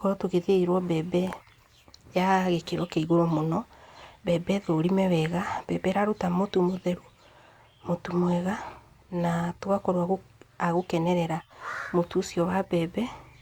tũgĩthĩĩrwo mbembe ya gĩkĩro kĩa igũrũ mũno, mbembe thũrime wega, mbembe ĩraruta mũtu mũtheru, mũtu mwega, na tũgakorwo a agũkenerera mũtu ũcio wa mbembe,